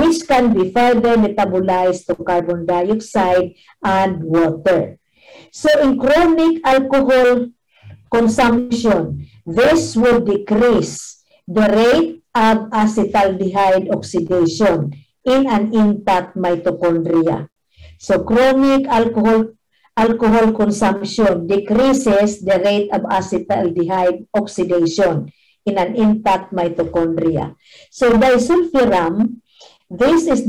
which can be further metabolized to carbon dioxide and water. So in chronic alcohol consumption, this would decrease the rate of acetaldehyde oxidation in an intact mitochondria. So chronic alcohol alcohol consumption decreases the rate of acetaldehyde oxidation in an intact mitochondria. So disulfiram, this is